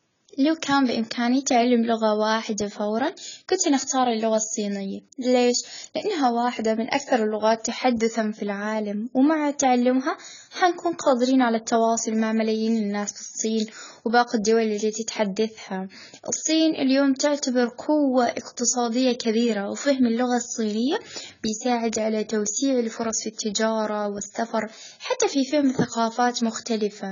اه اللغة اليابانية نحب كيا ثقافتهم وزيادة يعني يسهلي التواصل مع التكنولوجيا والإنيماشن الياباني.